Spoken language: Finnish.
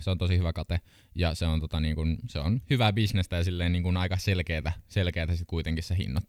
se on tosi hyvä kate, ja se on, tota, niin kun, se on hyvää bisnestä ja silleen niin kun, aika selkeätä, selkeätä sit kuitenkin se hinnoittelu.